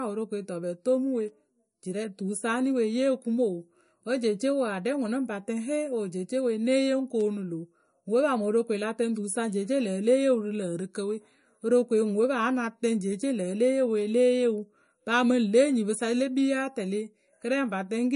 ao worokoe dɔɔkpɛ toŋ mǝ we jirɛ tusa eni we yee o ku mǝ o wǝ́ jeece wǝǝ aɖɛ ŋwǝ ŋ naa pa tɛŋ he o jeece we ŋ́ née yee ŋ́ koonu lǝ̈ o. We paa mǝŋ worokoe la tɛŋ ŋ tuwǝsa jeece ŋlǝ̂ e lée yee wǝ rǝ lǝ̈ ɛrɨkǝ we we, worokoe ŋwǝ we paa wǝ́ ŋ na tɛŋ jeece ŋlǝ̈ e lée yee wǝ we paa e lée yee wǝ. Paa mǝŋ ŋle nyipǝ sa le kpii ya tɛlɩ kɨ rɛ ŋ pa tɛŋ